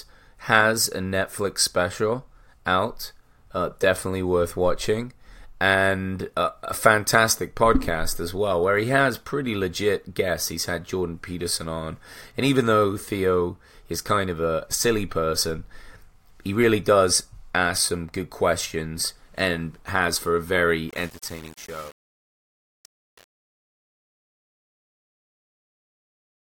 Has a Netflix special out, uh, definitely worth watching and a, a, fantastic podcast as well, where he has pretty legit guests. He's had Jordan Peterson on, and even though Theo is kind of a silly person, he really does ask some good questions and has for a very entertaining show. Definitely. And anytime Theo is on with Joe,